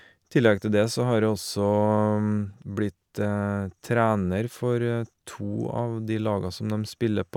tillegg til det så har jeg også blitt trener for to av de laga som dem spiller